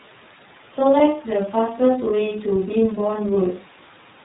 Select The fastest Way to Wimborne Road